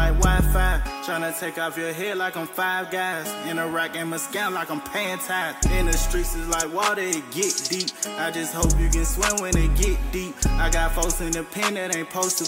like Wi-Fi. Tryna take off your head like I'm five guys. In a rock and a scam like I'm paying tight. In the streets is like water, it get deep. I just hope you can swim when it get deep. I got folks in the pen that ain't supposed